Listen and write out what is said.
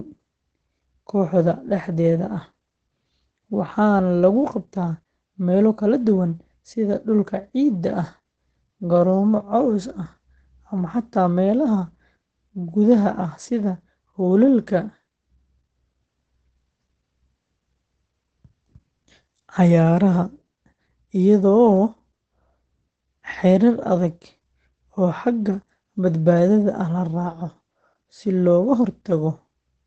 kooxda dhexdeeda ah, waxaana lagu qabtaa meelo kala duwan sida dhulka ciidda ah, garoomo caws ah ama xataa meelaha gudaha ah sida hoolalka cayaaraha, iyadoo xeerar adag oo xagga badbaadada ah la raaco, si looga hortago.